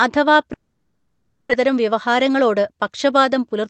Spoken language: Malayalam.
അഥവാ ചിലതരം വ്യവഹാരങ്ങളോട് പക്ഷപാതം